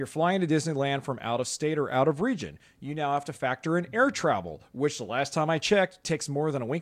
you're flying to Disneyland from out of state or out of region, you now have to factor in air travel, which the last time I checked takes more than a wink